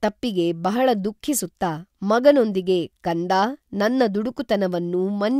ತಪ್ಪಿಗೆ ಬಹಳ ದುಃಖಿಸುತ್ತ ಮಗನೊಂದಿಗೆ ಕಂದಾ, ನನ್ನ ದುಡುಕುತನವನ್ನು